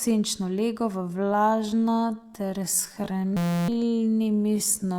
polsenčno lego v vlažna ter s hranilnimi